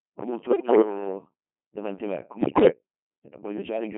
ho molto lavoro davanti a me. Comunque, eh, voglio già